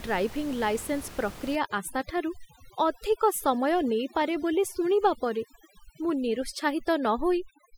driving licence ପ୍ରକ୍ରିୟା ଆଶାଠାରୁ ଅଧିକ ସମୟ ନେଇପାରେ ବୋଲି ଶୁଣିବା ପରେ, ମୁଁ ନିରୁତ୍ସାହିତ ନହୋଇ